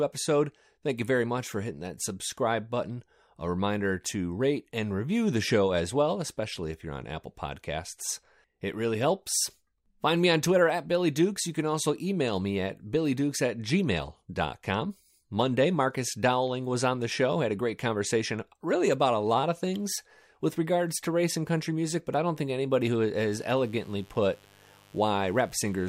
episode, thank you very much for hitting that subscribe button. A reminder to rate and review the show as well, especially if you're on Apple Podcasts. It really helps. Find me on Twitter at Billy Dukes. You can also email me at billydukes at gmail.com. Monday, Marcus Dowling was on the show, had a great conversation really about a lot of things with regards to race and country music, but I don't think anybody who has elegantly put why rap singers